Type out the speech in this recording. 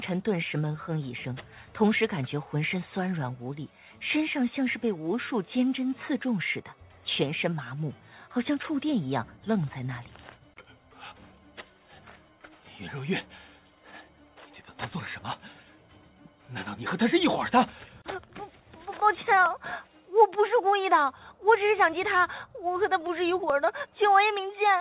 尘顿时闷哼一声，同时感觉浑身酸软无力，身上像是被无数尖针刺中似的，全身麻木，好像触电一样，愣在那里。云若月，你对本王做了什么？难道你和他是一伙的？不抱歉啊，我不是故意的，我只是想激他，我和他不是一伙的，请王爷明鉴。